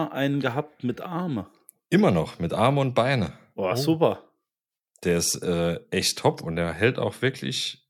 einen gehabt mit Arme? Immer noch, mit Arme und Beine. Oh, oh. super. Der ist äh, echt top und der hält auch wirklich,